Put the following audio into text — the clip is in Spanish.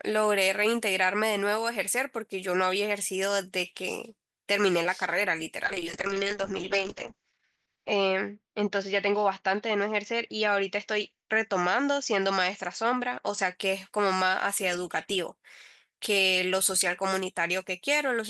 logré reintegrarme de nuevo a ejercer porque yo no había ejercido desde que terminé la carrera, literal, y yo terminé en dos mil veinte Em, entonces ya tengo bastante de no ejercer y ahorita estoy retomando siendo maestra sombra, o sea que es como más hacia educativo que lo social comunitario que quiero. Lo